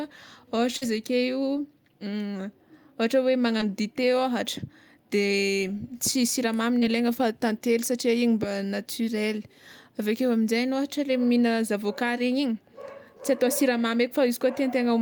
ôhatra ze ake io ôhatra hoe magnano dite ôhatra de tsy siramamy no alaina fa tantely satria igny mba naturel, avekeo aminjegny ôhatra le mihigna zavôka regny igny tsy atao siramamy eky fa izy koa tiantegna ho